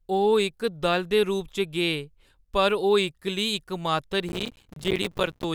ओह् इक दल दे रूप च गे पर ओह् इक्कली इक मात्तर ही जेह्ड़ी परतोई।